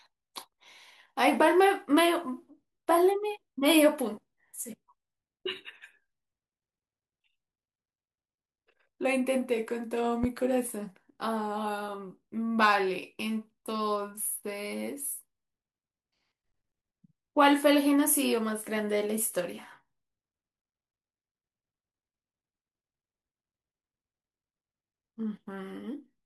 Ay, válme- me- váleme medio punto. sí. Lo intenté con todo mi corazón. Ah, vale, entonces, ¿cuál fue el genocidio más grande de la historia? Ujú.